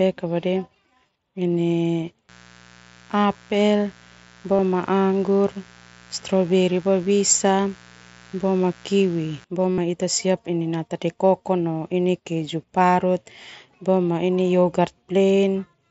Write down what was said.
apel, anggur, stroberi, kiwi, nata de coco, keju parut, boma ini youghurt plain,